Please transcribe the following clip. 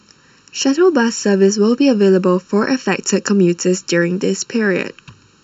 shuttle bus service will be available for affected commuters during this period